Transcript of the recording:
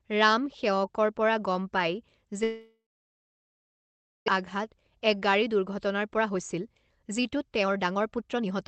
ৰাম সেৱকৰ পৰা গম পায় আঘাত এক গাড়ী দুৰ্ঘটনাৰ পৰা হৈছিল যিটোত তেওঁৰ ডাঙৰ পুত্ৰ নিহত